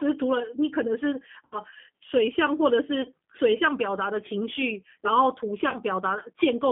只是读了。你可能是水象，或者是水象表达的情绪，然后土象表达建构